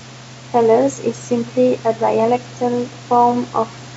"Fellers" is simply a dialectal form of